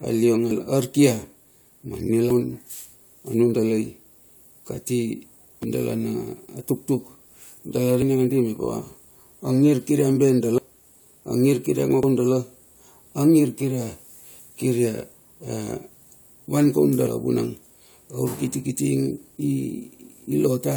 aliong arkia, ma nilaun nundalai kati ma mundala na tuktuk dala rei langandi mep angir kir ia be dala angir kiria be dala angir kir ia ngo kaun dala angir kir ia van kaun dala vunang aur kiti kiti ilo tar.